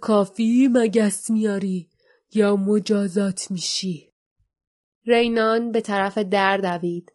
کافی مگس میاری یا مجازات میشی رینان به طرف در دوید